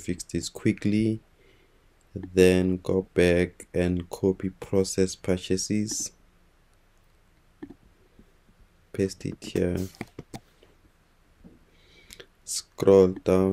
fix this quickly then go back and copy process purchases paste it here scroll down